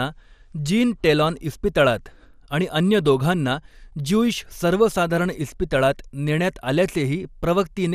gene Talon इस्पितळात आणि अन्य दोघांना ज्युईश सर्वसाधारण इस्पितळात नेण्यात आल्याचेही प्रवक्तीने